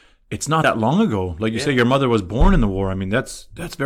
It's not that long ago, like you yeah. say, your mother was born in the war. I mean, that's that's very